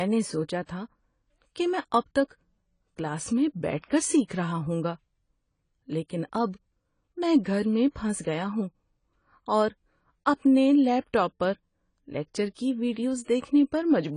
نے سوچا تھا کہ میں اب تک کلاس میں بیٹھ کر سیکھ رہا ہوں گا، لیکن اب میں گھر میں پھنس گیا ہوں اور اپنے لیپ ٹاپ پر لیکچر کی ویڈیوز دیکھنے پر مجبور